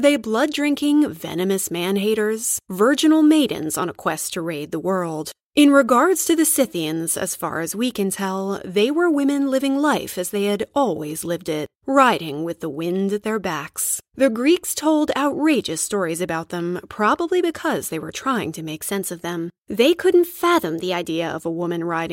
they blood drinking, venomous man haters, virginal maidens on a quest to raid the world? In regards to the Scythians, as far as we can tell, they were women living life as they had always lived it, riding with the wind at their backs. The Greeks told outrageous stories about them, probably because they were trying to make sense of them. They couldn't fathom the idea of a woman riding